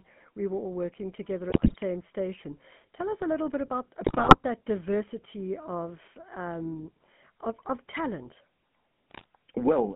we were all working together at the same station. Tell us a little bit about, about that diversity of, um, of, of talent. Well,